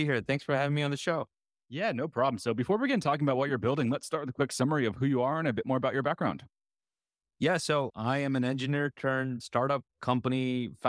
here. Thanks for having me on the show. Yeah, no problem. So before we begin talking about what you're building, let's start with a quick summary of who you are and a bit more about your background. Yeah, so I am an engineer turned startup company